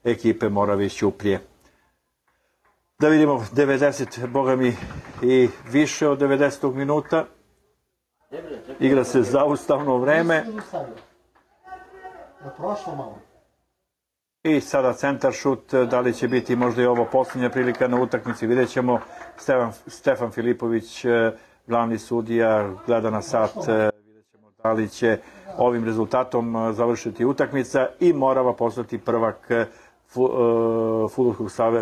ekipe Moravić Ćuprije. Da vidimo 90, boga mi, i više od 90. minuta. Igra se za ustavno vreme. I sada centar šut, da li će biti možda i ovo posljednja prilika na utakmici, vidjet ćemo. Stefan, Stefan Filipović e, glavni sudija gleda na sat, e, da li će ovim rezultatom e, završiti utakmica i Morava postati prvak e,